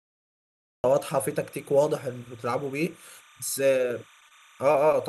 واضحه في تكتيك واضح ان انتوا بتلعبوا بيه بس اه اه آه،